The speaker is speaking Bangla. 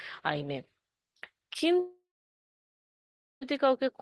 আইনে কিন্তু যদি কাউকে